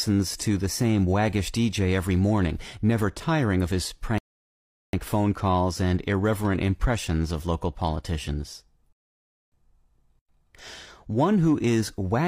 listens to the same waggish DJ every morning, never tiring of his prank phone calls and irreverent impressions of local politicians. One who is waggish